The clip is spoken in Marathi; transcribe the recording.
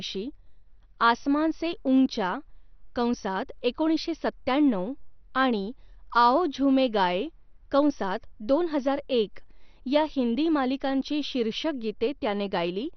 'आसमान से ऊंचा' कंसात एकोणीसशे सत्त्याण्णऊ आणि 'आओ झूमें गाएं' कंसात दोन हजार एक या हिंदी मालिकांची शीर्षक गीते त्याने गायली,